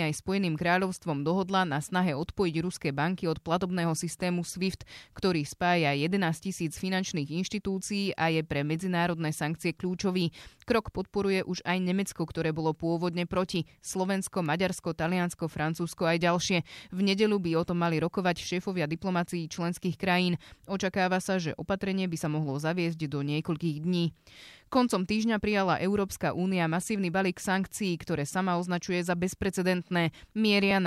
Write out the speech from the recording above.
aj Spojeným kráľovstvom dohodla na snahe odpojiť ruské banky od platobného systému SWIFT, ktorý spája 11 tisíc finančných inštitúcií a je pre medzinárodné sankcie kľúčový. Krok podporuje už aj Nemecko, ktoré bolo pôvodne proti, Slovensko, Maďarsko, Taliansko, Francúzsko aj ďalšie. V nedelu by o tom mali rokovať šéfovia diplomácií členských krajín. Očakáva sa, že opatrenie by sa mohlo zaviesť do niekoľkých dní. Koncom týždňa prijala Európska únia masívny balík sankcií, ktoré sama označuje za bezprecedentné. Mieria